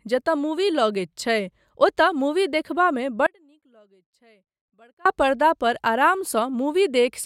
जतय मूवी लगैत छै, ओतय मूवी देखबामे बड्ड पर्दा पर आरामसँ मूवी देखि